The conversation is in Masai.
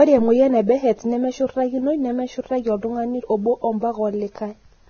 Ore emoyian e Behet's nemeenashurtakinoi, meshurtakinoi toltungani obo ampaka olikae.